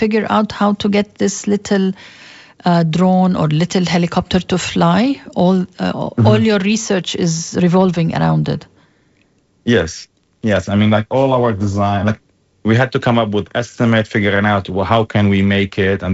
figure out how to get this little uh, drone or little helicopter to fly. All mm -hmm. all your research is revolving around it. Yes, yes. I mean, like all our design, like we had to come up with estimate figuring out well, how can we make it and